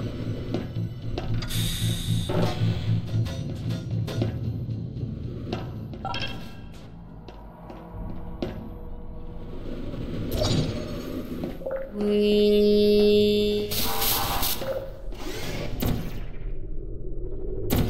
Now that